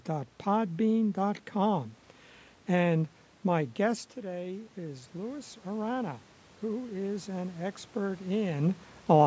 visionaries.podbean.com. And my guest today is Luis Arana, who is an expert in a lot